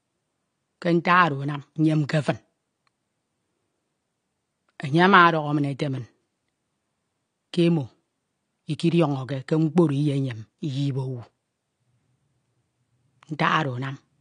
ke ntak oro anam nyemke fin enye ama ọdọkho min ete min ke imo ikediọhọke ke mkpo oro iyeyem iyip owu ntak oro anam,